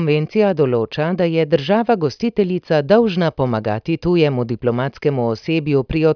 konvencija določa, da je država gostiteljica dolžna pomagati tujemu diplomatskemu osebju pri